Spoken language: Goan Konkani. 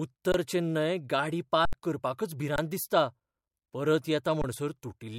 उत्तर चेन्नय गाडी पार्क करपाकच भिरांत दिसता, परत येता म्हणसर तुटिल्ली